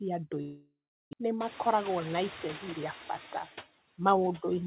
cia ndũire nĩ makoragwo na itemi rĩa bata maũndũ-inĩ